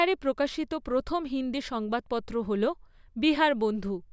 প্রকাশিত প্রথম হিন্দি সংবাদপত্র হল 'বিহারবন্ধু'।